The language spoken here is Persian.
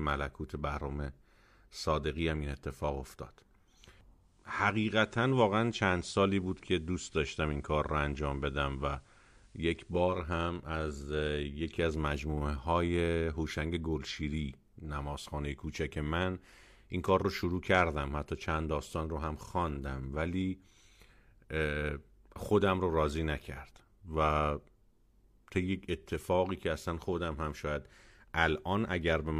ملکوت بهرام صادقی هم این اتفاق افتاد حقیقتا واقعا چند سالی بود که دوست داشتم این کار رو انجام بدم و یک بار هم از یکی از مجموعه های هوشنگ گلشیری نمازخانه کوچک من این کار رو شروع کردم حتی چند داستان رو هم خواندم ولی خودم رو راضی نکرد و طی یک اتفاقی که اصلا خودم هم شاید الان اگر به